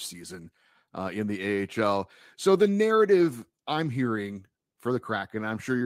season uh, in the AHL. So the narrative I'm hearing for the Kraken, I'm sure you're